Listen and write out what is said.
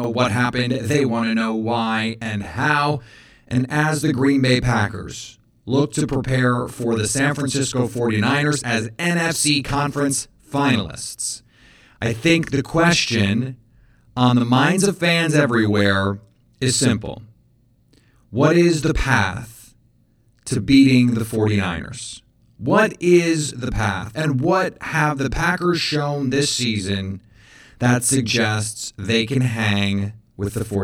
what happened, they want to know why and how. And as the Green Bay Packers look to prepare for the San Francisco 49ers as NFC Conference finalists, I think the question on the minds of fans everywhere is simple What is the path to beating the 49ers? What is the path? And what have the Packers shown this season that suggests they can hang with the